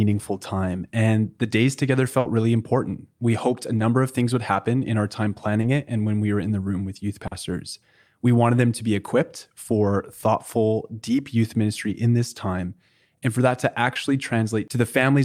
meaningful time, and the days together felt really important. We hoped a number of things would happen in our time planning it and when we were in the room with youth pastors. We wanted them to be equipped for thoughtful, deep youth ministry in this time, and for that to actually translate to the families